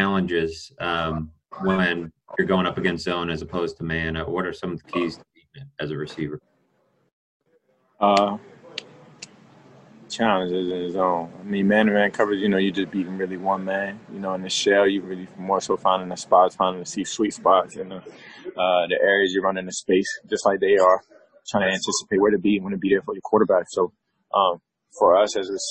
challenges um, when you're going up against zone as opposed to man? Uh, what are some of the keys as a receiver? Uh, challenges in his own. I mean, man to man coverage, you know, you are just beating really one man. You know, in the shell, you really more so finding the spots, finding the see sweet spots in the uh, the areas you're running the space, just like they are, trying to anticipate where to be and when to be there for your quarterback. So, um, for us as